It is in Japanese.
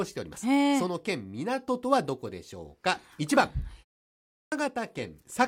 しております。その県、港とはどこでしょうか ?1 番、形県酒